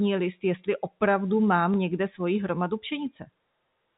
list, jestli opravdu mám někde svoji hromadu pšenice.